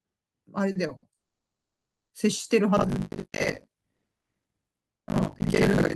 あれだよ、接してるはずで、うん、行けるんだけ